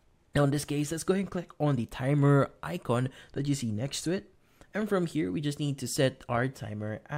Now in this case, let's go ahead and click on the timer icon that you see next to it. And from here, we just need to set our timer